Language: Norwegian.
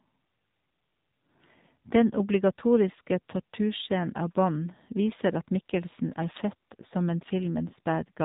Den obligatoriske torturscenen av Bond viser at Mikkelsen er født som en filmens «bad